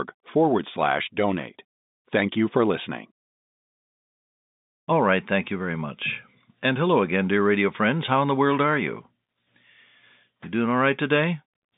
forward slash donate. Thank you for listening. All right, thank you very much. And hello again, dear radio friends. How in the world are you? You doing all right today?